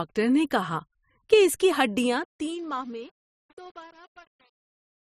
doctor نے کہا کہ اس کی ہڈیاں تین ماہ میں دوبارہ بڑھ جائیں گی